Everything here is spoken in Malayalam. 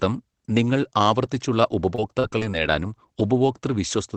നിങ്ങൾ ആവർത്തിച്ചുള്ള ഉപഭോക്താക്കളെ നേടാനും ഉപഭോക്തൃ വിശ്വസ്തത